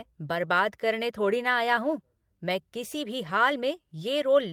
बर्बाद करने थोड़ी ना आया हूँ! मैं किसी भी हाल में ये रोल